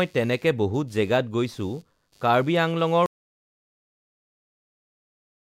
তেনেকে বহুত জেগাত গৈছোঁ কাৰ্বি আংলঙৰ